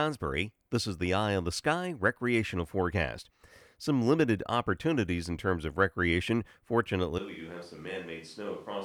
Johnsbury, this is the Eye on the Sky recreational forecast. Some limited opportunities in terms of recreation. Fortunately, we do have some man made snow across